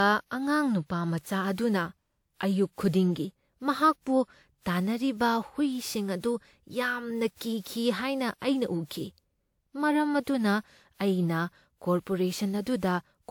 ꯑꯉꯥꯡ ꯅꯨꯄꯥ ꯃꯆꯥ ꯑꯗꯨꯅ ꯑꯌꯨꯛ ꯈꯨꯗꯤꯡꯒꯤ ꯃꯍꯥꯛꯄꯨ ꯇꯥꯟꯅꯔꯤꯕ ꯍꯨꯏꯁꯤꯡ ꯑꯗꯨ ꯌꯥꯝꯅ ꯀꯤꯈꯤ ꯍꯥꯏꯅ ꯑꯩꯅ ꯎꯈꯤ꯫ ꯃꯔꯝ ꯑꯗꯨꯅ, ꯑꯩꯅ ꯀꯣꯔꯄꯣꯔꯦꯁꯟ ꯑꯗꯨꯗ